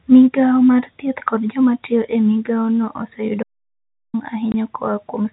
Migawo mar thieth kod joma tiyo e migawono oseyudo maduong' ahinya koa kuom